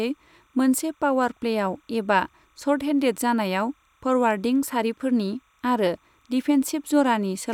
मोनसे पावार प्लेयाव एबा शर्टहेन्डेड जानायाव फरवारवर्डिं सारिफोरनि आरो डिफेन्सिफ जरानि